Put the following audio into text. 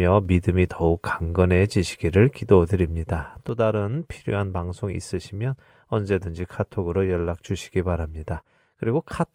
믿음이 더욱 강건해지시기를 기도드립니다. 또 다른 필요한 방송 있으시면 언제든지 카톡으로 연락 주시기 바랍니다. 그리고